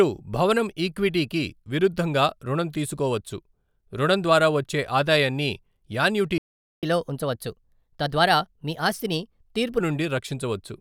భవనం ఈక్విటీకి విరుద్ధంగా రుణం తీసుకోవచ్చు, రుణం ద్వారా వచ్చే ఆదాయాన్ని యాన్యుటీలో ఉంచవచ్చు, తద్వారా మీ ఆస్తిని తీర్పు నుండి రక్షించవచ్చు.